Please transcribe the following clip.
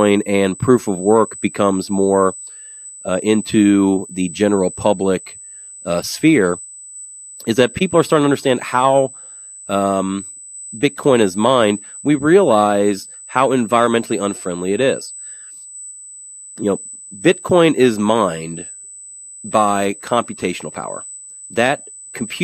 and proof of work becomes more uh, into the general public uh, sphere, is that people are starting to understand how um, Bitcoin is mined. We realize how environmentally unfriendly it is. You know, Bitcoin is mined by computational power. That computing